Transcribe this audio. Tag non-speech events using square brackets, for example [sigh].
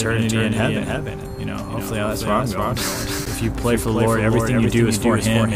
in eternity in heaven. And you know, hopefully that's where I'm going. [laughs] if you play for the Lord, everything you do is for Him,